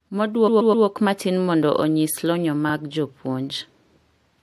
Moduok matin mondo onyisi lony mag jopuonj